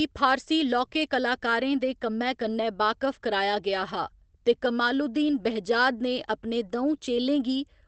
फारसी लौह्‌‌के कलाकारें दे कम्मै कन्नै बाकफ कराया गेआ हा, ते कमालुद्दीन बेहजाद ने अपने द'ऊं चेलें गी